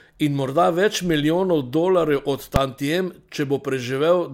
In morda več milijonov dolarjev od tantiem, če bo preživel,